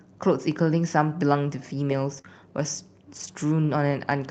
clothes including some belong to females were strewn on an uncovered